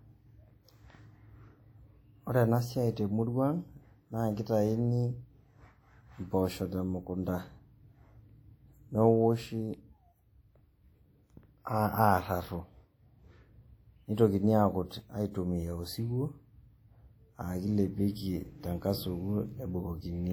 Ore enasiai temurua na keitaini mpoosho temekunda neoshi arrarru, nitokini akut aitumia osiwuo aa kilepieki tenkasuku